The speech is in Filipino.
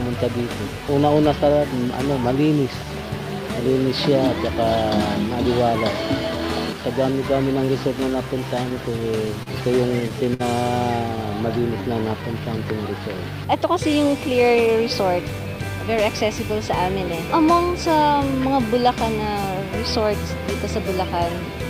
pumunta dito. Una-una sa ano, malinis. Malinis siya, tsaka maliwalas kadami-dami ng resort na napuntahan ko. Eh. Ito yung pinamalinis na napuntahan kong resort. Ito kasi yung Clear Resort. Very accessible sa amin eh. Among sa mga Bulacan na resorts dito sa Bulacan,